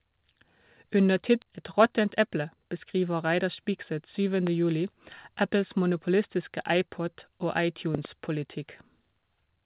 Under tittelen «Et råttent eple» beskriver Reidar Spigseth 7. juli Apples monopolistiske iPod- og iTunes-politikk.